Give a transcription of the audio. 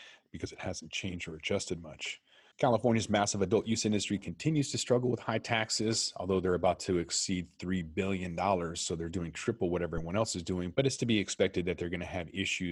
because it hasn't changed or adjusted much. California's massive adult use industry continues to struggle with high taxes, although they're about to exceed $3 billion. So they're doing triple what everyone else is doing. But it's to be expected that they're going to have issues